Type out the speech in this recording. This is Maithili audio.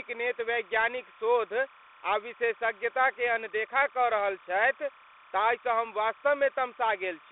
नेत वैज्ञानिक शोध आ विशेषज्ञताकेँ अनदेखा कऽ रहल छथि ताहिसँ हम वास्तवमे तमसा गेल